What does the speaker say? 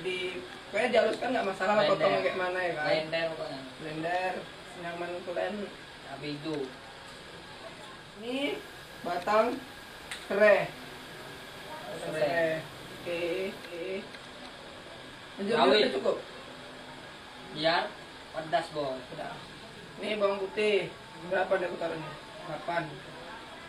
di kayak jalus kan nggak masalah lah potong kayak mana ya kan blender pokoknya blender senyaman kalian tapi itu ini batang serai serai oke Menjadi cukup biar pedas boy pedas ini bawang putih. Berapa dia aku taruhnya? 8.